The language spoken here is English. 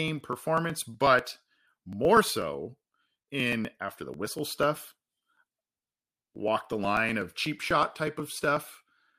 game performance, but more so in after the whistle stuff, walk the line of cheap shot type of stuff,